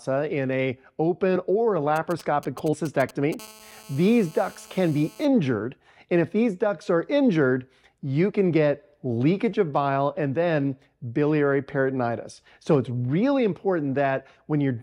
fossa in a open or a laparoscopic cholecystectomy, these ducts can be injured. And if these ducts are injured, you can get leakage of bile and then biliary peritonitis. So it's really important that when you're